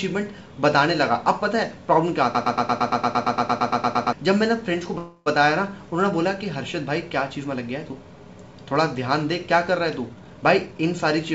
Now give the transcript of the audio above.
achievement बताने लगा अब पता है प्रॉब्लम क्या आती जब मैंने फ्रेंड्स को बताया ना उन्होंने बोला कि हर्षद भाई क्या चीज़ में लग गया है तू थोड़ा ध्यान दे क्या कर रहा है तू भाई इन सारी चीज़ों